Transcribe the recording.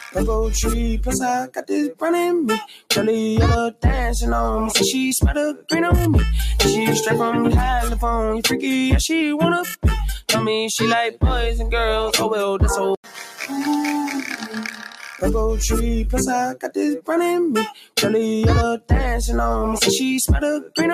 Purple tree, plus I got this running me. Curly yellow dancing on me. So she smell the green on me. And she straight from California. Freaky, yeah, she wanna be. Tell me she like boys and girls. Oh, well, that's all. Purple tree, plus I got this brown in me. Curly yellow dancing on me. she smelled the green